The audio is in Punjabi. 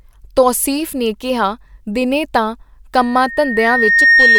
ਤੌਸੀਫ਼ ਨੇ ਕੀਹਾ, ਦਿਨੇ ਤਾਂ ਕੰਮਾਂ-ਧੰਦੀਆਂ ਵਿੱਚ ਭੁੱਲ